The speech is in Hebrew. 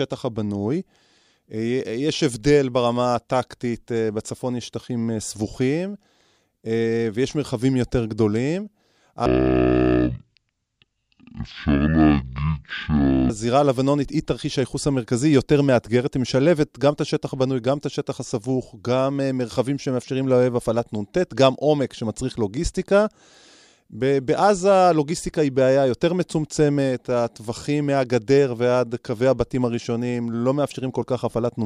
השטח הבנוי. אה, יש הבדל ברמה הטקטית, אה, בצפון יש שטחים סבוכים, ויש מרחבים יותר גדולים. אפשר להגיד שהזירה הלבנונית היא תרחיש הייחוס המרכזי, היא יותר מאתגרת, היא משלבת גם את השטח הבנוי, גם את השטח הסבוך, גם מרחבים שמאפשרים לאוהב הפעלת נ"ט, גם עומק שמצריך לוגיסטיקה. בעזה הלוגיסטיקה היא בעיה יותר מצומצמת, הטווחים מהגדר ועד קווי הבתים הראשונים לא מאפשרים כל כך הפעלת